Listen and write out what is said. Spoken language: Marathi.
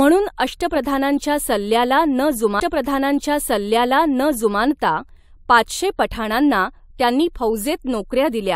म्हणून अष्टप्रधानांच्या सल्ल्याला न जुमानता पाचशे पठाणांना त्यांनी फौजेत नोकऱ्या दिल्या.